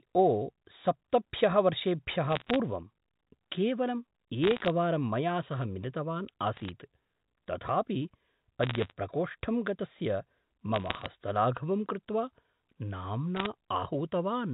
ओ सप्तभ्यः वर्षेभ्यः पूर्वं, केवलं एकवारं मया सह मिलितवान् आसीत्, तथापि अद्य प्रकोष्ठं गतस्य मम हस्तलाघवं कृत्वा, नाम्ना आहूतवान्।